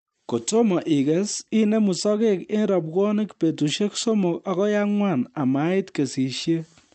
Kotomo iges inemu sogek eng robwonik betusiek somok agoi ang'wan amait kesishet